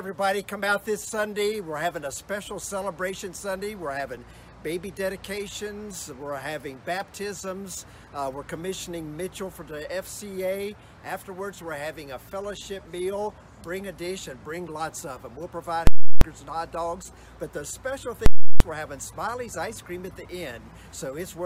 everybody, come out this Sunday. We're having a special celebration Sunday. We're having baby dedications, we're having baptisms, uh, we're commissioning Mitchell for the FCA. Afterwards, we're having a fellowship meal. Bring a dish and bring lots of them. We'll provide hamburgers and hot dogs. But the special thing we're having Smiley's ice cream at the end. So it's